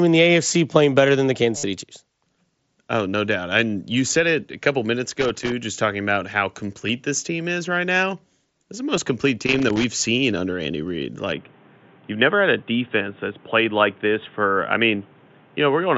in the AFC playing better than the Kansas City Chiefs. Oh, no doubt. And you said it a couple minutes ago, too, just talking about how complete this team is right now. It's the most complete team that we've seen under Andy Reid. Like, you've never had a defense that's played like this for, I mean, you know, we're going